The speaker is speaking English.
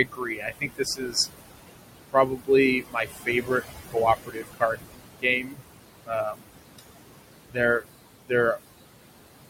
agree. I think this is probably my favorite cooperative card game. Um, there, there,